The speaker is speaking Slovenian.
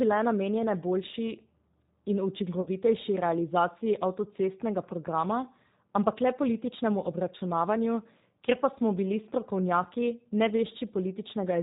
bile namenjene boljši in učinkovitejši realizaciji avtocestnega programa, ampak le političnemu obračunavanju, kjer pa smo bili strokovnjaki, nevešči političnega